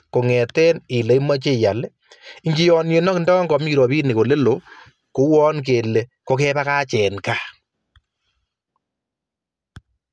kong'eten ile imoche ial ingiyonyen ak indo yon komi rapinik olelo kouwon kele kokebagach en gaa